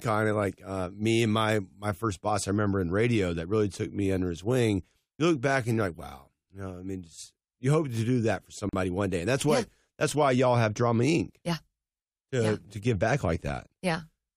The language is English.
on it, like uh, me and my my first boss, I remember in radio that really took me under his wing. You look back and you're like, wow, you know, I mean, just, you hope to do that for somebody one day, and that's what yeah. that's why y'all have Drama Inc. Yeah. To, yeah. to give back like that. Yeah.